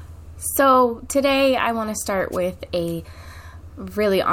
So, today I want to start with a really